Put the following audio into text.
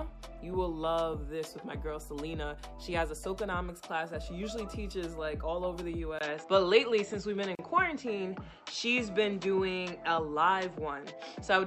you will love this with my girl Selena. She has a soconomics class that she usually teaches like all over the US. But lately, since we've been in quarantine, she's been doing a live one. So I would